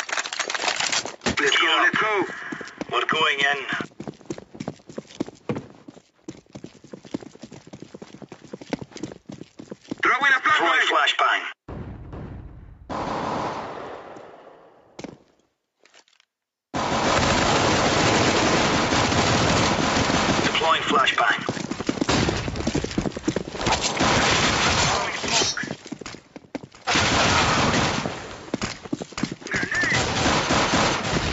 go, let's go. We're going in. Throw in a flashbang! flashbang. Deploying flashbang.